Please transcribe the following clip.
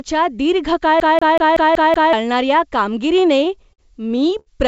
दीर्घकाळ चालणाऱ्या कामगिरीने मी